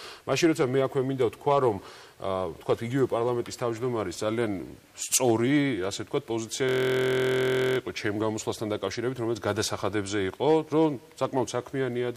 მაშინ როცა მე აქვე მინდა ვთქვა, რომ ვთქვათ, იგივე პარლამენტის თავმჯდომარის ძალიან სწორი, ასე ვთქვათ, პოზიცია იყო ჩემ გამოსვლასთან დაკავშირებით, რომელიც გადასახადებზე იყო, რომ საკმაოდ საქმიანია